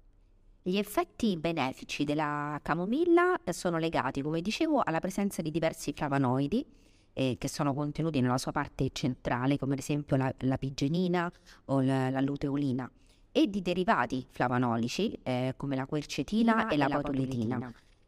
Gli effetti benefici della camomilla eh, sono legati, come dicevo, alla presenza di diversi flavonoidi eh, che sono contenuti nella sua parte centrale, come ad esempio la, la pigenina o la, la, luteolina, e di derivati flavanolici eh, come la quercetina e la patuletina.